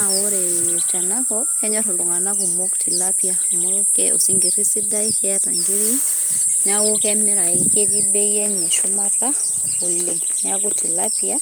ore tenakop kenyor iltungana kumok oleng tilapia, amu ke osinkirri sidai keeta ingiri niaku kemirayu niaku ketii bei enye shumata oleng ,niaku tilapia